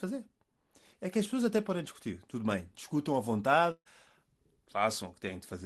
fazer. É que as pessoas até podem discutir, tudo bem, discutam à vontade, façam o que têm de fazer,